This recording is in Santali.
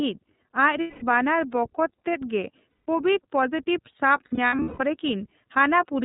ᱟᱡᱨᱮᱱ ᱵᱟᱱᱟᱨ ᱵᱚᱠᱚᱛ ᱛᱮᱫ ᱜᱮ ᱠᱳᱵᱷᱤᱰ ᱯᱚᱡᱤᱴᱤᱵᱷ ᱥᱟᱵ ᱧᱟᱢ ᱯᱚᱨᱮᱠᱤᱱ ᱦᱟᱱᱟ ᱯᱩᱨᱤ